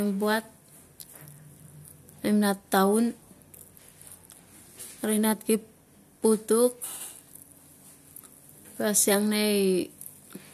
Nem buat nem la taun ri nat ki putuk ki asiang nei